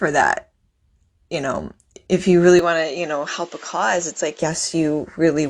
for that? You know, if you really want to, you know, help a cause, it's like, yes, you really